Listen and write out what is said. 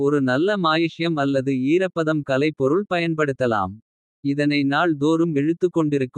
ஒரு நல்ல மாயிஷ்யம். அல்லது ஈரப்பதம் கலைப்பொருள் பயன்படுத்தலாம். இதனை நாள் தோறும் இழுத்துக்கொண்டிருக்கும்